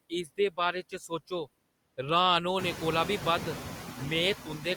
इसदे बारे च सोचो, र्‌हान होने कोला बी बद्ध, में मेरे तुंʼदे